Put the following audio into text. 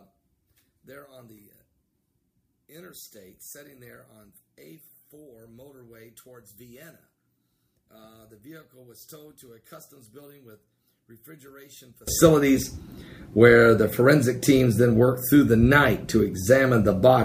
there on the interstate, sitting there on A4 motorway towards Vienna. Uh, the vehicle was towed to a customs building with refrigeration facilities, where the forensic teams then worked through the night to examine the bodies.